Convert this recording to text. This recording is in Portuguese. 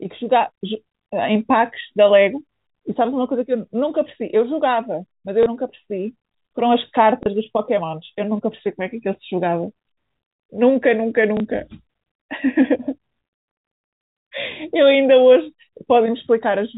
E que jogar jo- eh, em packs da Lego, e sabes uma coisa que eu nunca percebi? Eu jogava, mas eu nunca percebi. Foram as cartas dos Pokémons. Eu nunca percebi como é que aquilo se jogava. Nunca, nunca, nunca. Eu ainda hoje podem me explicar as